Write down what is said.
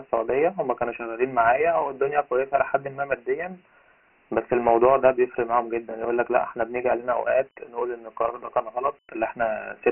السعوديه هما كانوا شغالين معايا والدنيا كويسه لحد ما ماديا بس الموضوع ده بيفرق معاهم جدا يقول لك لا احنا بنيجي علينا اوقات نقول ان القرار ده كان غلط اللي احنا